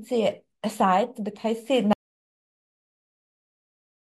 ساعات بتحسي ان